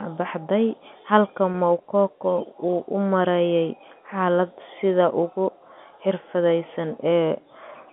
shaacbaxday, halka Moukoko uu u maareeyay xaaladda sida ugu xirfadaysan ee